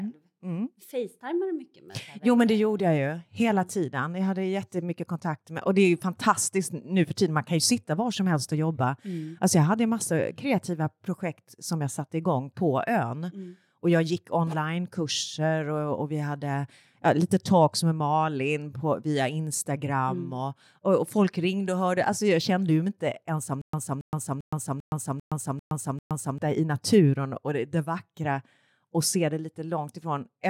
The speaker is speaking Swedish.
mm. själv. Mm. Facetimade mycket med det? Jo, men det gjorde jag ju hela tiden. Jag hade jättemycket kontakt med, och det är ju fantastiskt nu för tiden, man kan ju sitta var som helst och jobba. Mm. Alltså jag hade en massa kreativa projekt som jag satte igång på ön. Mm. Och jag gick onlinekurser och, och, vi hade ja, lite talks med Malin på, via Instagram mm. och, och, och, folk ringde och hörde. Alltså jag kände mig inte ensam sitta i naturen och det, det vackra och se det lite långt ifrån.